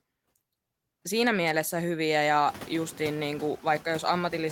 siinä mielessä hyviä ja justiin niin kuin, vaikka jos ammatillisessa